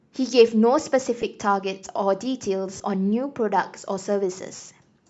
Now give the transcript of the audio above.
he gave no specific target or details on new products or services